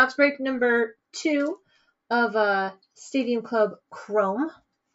box break number two of uh, Stadium Club Chrome.